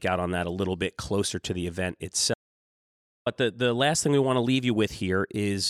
out on that a little bit closer to the event itself. But the the last thing we want to leave you with here is,